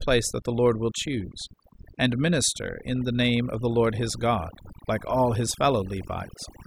place that the Lord will choose, and minister in the name of the Lord his God, like all his fellow Levites,